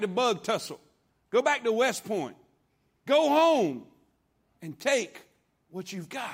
to Bug Tussle, go back to West Point, go home and take what you've